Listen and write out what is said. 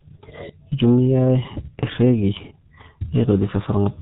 Kitumiai erekii aitoris esarngab